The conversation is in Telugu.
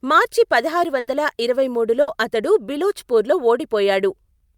మార్చి పదహారు వందల ఇరవై మూడులో అతడు బిలోచ్పూర్లో ఓడిపోయాడు.